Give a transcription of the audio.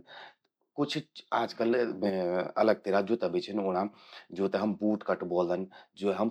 कुछ आजकल अलग तिरा जुत्ता भी छिन ऊंणां, जूंते हम बूट कट ब्वोलदन, जूंते हम